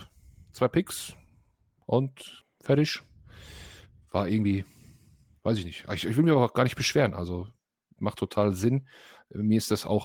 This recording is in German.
zwei Picks und fertig. War irgendwie, weiß ich nicht. Ich, ich will mich aber auch gar nicht beschweren. Also macht total Sinn. Mir ist das auch